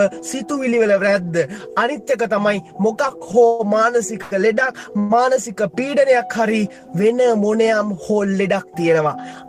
සිතුවිලිවල වැරැද්ද. අනිත්‍යක තමයි මොකක් හෝ මානසික ලෙඩක් මානසික පීඩනයක් හරි වෙන මොනයම් හොල් ලෙඩක් තියෙනවා.